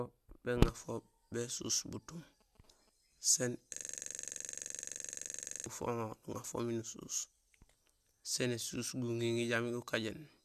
béŋa fo bésuus butum, sén bufoŋo nuŋa fo miin usuus, sén ésuus guŋiŋi jambi gukajéén.